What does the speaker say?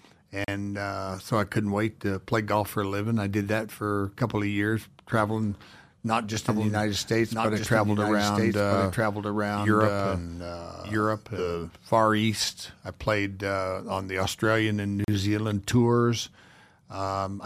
And uh, so I couldn't wait to play golf for a living. I did that for a couple of years, traveling not just in the United States, but I traveled around uh, Europe and uh, the Far East. I played uh, on the Australian and New Zealand tours. Um, I